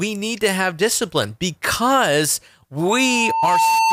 we need to have discipline because we are still